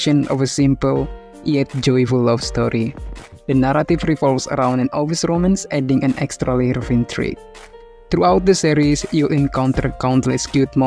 of a simple yet joyful love story. The narrative revolves around an obvious romance, adding an extra layer of intrigue. Throughout the series, you'll encounter countless cute